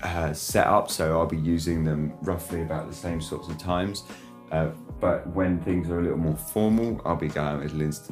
uh, setup, so I'll be using them roughly about the same sorts of times. Uh, but when things are a little more formal, I'll be going with L'instant